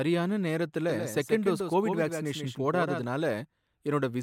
சரியான நேரத்துல second dose Covid vaccination போடாததுனால என்னோட